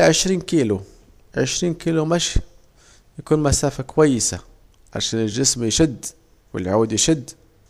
عشرين كيلو، عشرين كيلو مشي يكون مسافة كويسة، عشان الجسم يشد والعود يشد